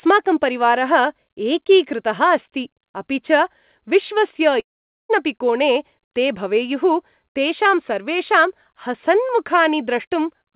अस्माकं परिवारः एकीकृतः अस्ति, अपि च विश्वस्य यस्मिन्नपि कोणे ते भवेयुः तेषां सर्वेषां हसन्मुखानि द्रष्टुं